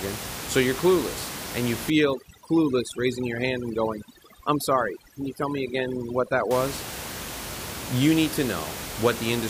so you're clueless and you feel clueless raising your hand and going, I'm sorry, can you tell me again what that was? You need to know what the